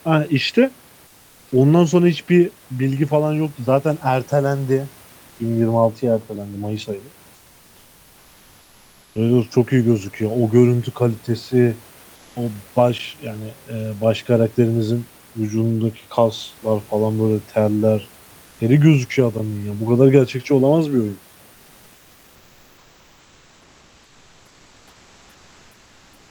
Ha, işte ondan sonra hiçbir bilgi falan yoktu. Zaten ertelendi. 2026'ya ertelendi Mayıs ayına. Trailer çok iyi gözüküyor. O görüntü kalitesi, o baş yani e, baş karakterimizin vücudundaki kaslar falan böyle terler. Teri gözüküyor adamın ya. Bu kadar gerçekçi olamaz bir oyun.